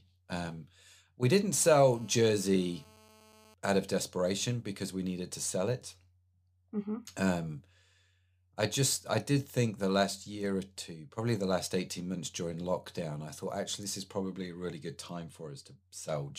um, we didn't sell jersey out of desperation because we needed to sell it mm-hmm. um, i just i did think the last year or two probably the last 18 months during lockdown i thought actually this is probably a really good time for us to sell